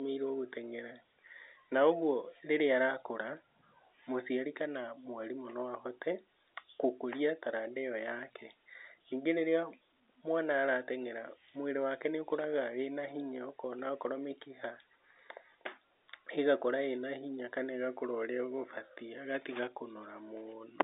kũhũra mĩbira. Naũguo rĩrĩa arakũra, mũciari kana mwarimũ noahote gũkũria taranda ĩo yake. Nyingĩ rĩrĩa mwana arateng'era mwĩrĩ wake nĩũkũraga wĩna hinya , ũkona okorwo mĩkiha ĩgakũra ĩnahinya kana ĩgakũra ũrĩa ĩbatiĩ agatiga kũnora mũno.